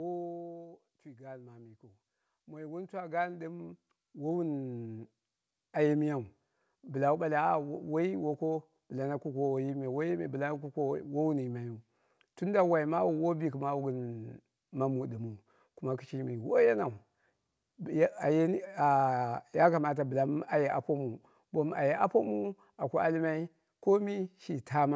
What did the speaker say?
woo twi gaan mamu yikiu moi wun twa gaan ɗɨm woi wun aye miyau bɨla wu ɓale a a woi woka bɨla na kukuwo woiyi me, wo wun yimaiyu tunda wu wa, maawu woi bɨkimawu gɨn ma mu ɗimu, kuma kɨshimi woi yenau, mɨyue ayeni ah ya kamata bɨla mɨ aye apomu bomu aye apomu aku almai komi shi taama